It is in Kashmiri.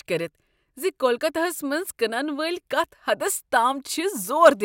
کٔرتھ ز کولکتہ ہس منٛز کٕنن وٲلۍ کتھ حدس تام چِھ زور